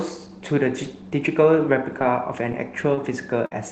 to the digital replica of an actual physical asset